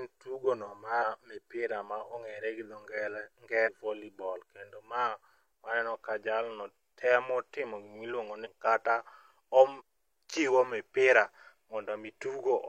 tugo no mar mipira ma ong'ere gi dho ngele ngere volley ball kendo ma waneno ka jalno temo timo giluongo kata ochiwo mipira mondo mi tugo